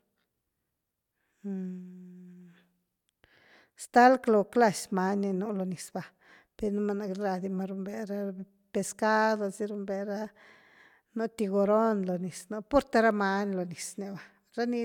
ztalo lo clas many ni nú lo niz va per numá queity rá di ma ni runbé, ra pescado zy runbe, nú tiburón lo niz nú, purte ra many lo niz ni va, ra ni